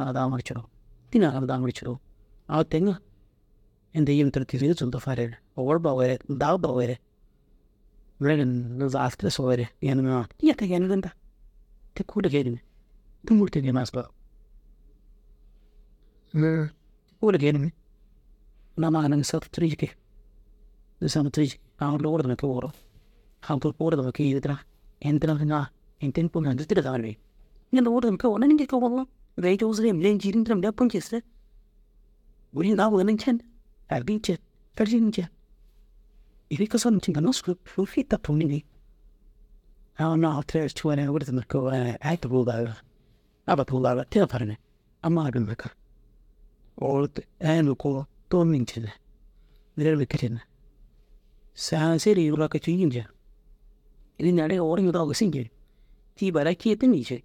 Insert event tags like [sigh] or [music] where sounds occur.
ginna dau huma ru ruug. Dînaa ginna dau huma ru curuug. Au teŋa inta yim tira tiisoo mêri zuntu fareere owor baweere dau baweere mire ginna zaal tiri soweere geeniŋaa. Ña te geeniŋaa inta? Te kôoli geenimmi, tômmu ru te ginasu koo. [noise] kôoli geenimmi, unnu amma ginna gisirigaa duturii jiki. Duusoo na tirii au guru wurda huma kii wura au guru wurda huma ini tira. Ini tira ndiŋaa ini teru zuntu dînaa ginna daa bêi. Ña inta wurda numa kii wunuŋaa înni jirkan nu wunuŋ. Mire i ncuusire mire i ncîirintire mire i bu nciisire wo ini daama ginna ncen ni. Aligi ncen eršen ncen ini kisar numa ciŋa sun. [unintelligible] Ai unnu au tirai erciŋore wurda huma kii wura [hesitation] aya taŋuu dagir. Abba taŋuu dagir te na farimmi. Amma ara ginna kal owordi aya numa koo tuun ni cene. Mire numa kei cene. Saa naa sêela yiriŋoo ri ai kee cunci nceŋ. Ini neerei owor numa daguu gisu nceŋ. Tîi barayi cî duro dînnu nceŋ.